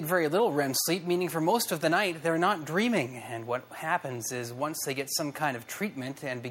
very little REM sleep, meaning for most of the night they're not dreaming. And what happens is once they get some kind of treatment and